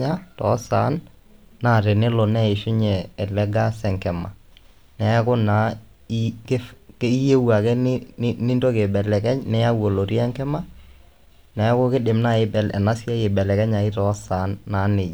tosaan, na tenelo neishunye ilo gas enkima. Neeku naa iyieu ake nintoki aibelekeny, niyau olotii enkima, neeku kidim nai enasiai aibelekenyayu tosaan. Naa